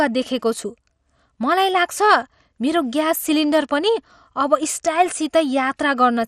देखेको छु। मलाई लाग्छ मेरो ग्यास सिलिन्डर पनि अब स्टाइलसित यात्रा गर्न